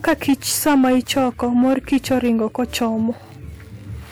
kich sama ichoko ,mor kich ori'ngo kochomo.